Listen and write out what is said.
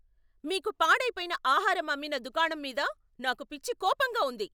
మీకు పాడైపోయిన ఆహారం అమ్మిన దుకాణం మీద నాకు పిచ్చి కోపంగా ఉంది.